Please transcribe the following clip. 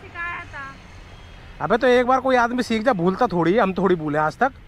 सिखाया था अबे तो एक बार कोई आदमी सीख जा भूलता थोड़ी है हम थोड़ी भूले आज तक